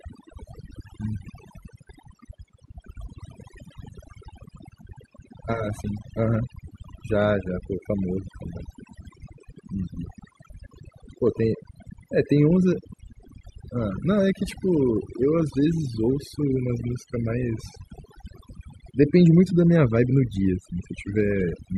hum. Ah, sim. Aham. Já, já. Pô, famoso, famoso. Entendi. Pô, tem. É, tem uns. Ah, não, é que, tipo, eu às vezes ouço umas músicas mais. Depende muito da minha vibe no dia, assim. Se eu tiver